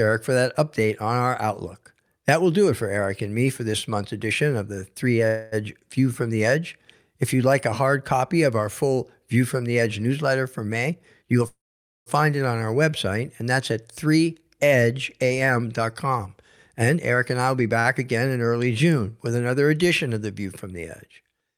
Eric, for that update on our outlook. That will do it for Eric and me for this month's edition of the Three Edge View from the Edge. If you'd like a hard copy of our full View from the Edge newsletter for May, you will find it on our website, and that's at 3edgeam.com. And Eric and I will be back again in early June with another edition of the View from the Edge.